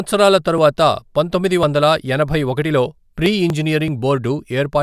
సంవత్సరాల తరువాత పంతొమ్మిది వందల ఎనభై ఒకటిలో ప్రీ ఇంజనీరింగ్ బోర్డు